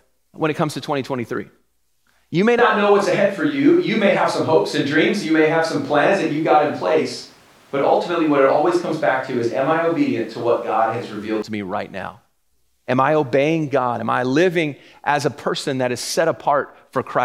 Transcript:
when it comes to 2023. You may not know what's ahead for you. You may have some hopes and dreams. You may have some plans that you've got in place. But ultimately, what it always comes back to is Am I obedient to what God has revealed to me right now? Am I obeying God? Am I living as a person that is set apart for Christ